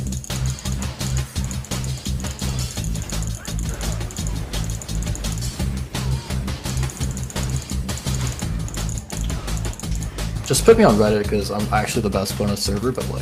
Just put me on Reddit because I'm actually the best on the server, but like